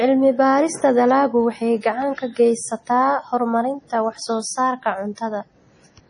Cilmi-baarista dalaggu waxay gacan ka geysataa horumarinta wax-soo-saarka cuntada.